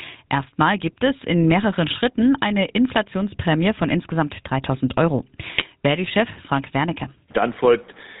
Erstmal gibt es in mehreren Schritten eine Inflationsprämie von insgesamt 3000 Euro. Verdi-Chef Frank Wernicke. Dann folgt